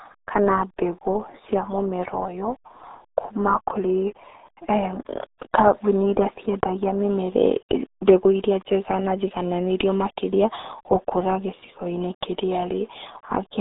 kana mbegũ cia mũmera ũyũ kuma kũrĩ kambuni iria ciendagio mĩmera ĩno, mbegũ iria njega na njigananĩru makĩria gũkũra gĩcigo-inĩ kĩrĩa arĩ,